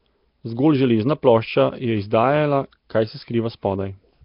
Zgolj železna plošča je izdajala, kaj se skriva spodaj.